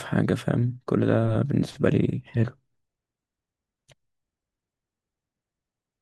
في حاجة فاهم كل ده بالنسبة لي حلو